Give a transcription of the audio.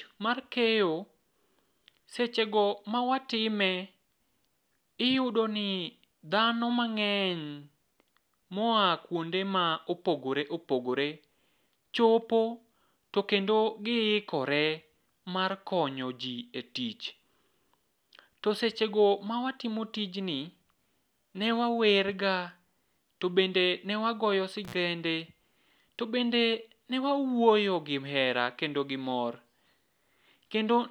mar keyo sechego ma watime iyudo ni dhano mang'eny moa kwonde ma opogore opogore chopo to kendo giikore mar konyo ji e tich. To sechego mawatimo tijni, ne wawerga, to bende ne wagoyo sigende, to bende ne wawuoyo gi hera kendo gimor, kendo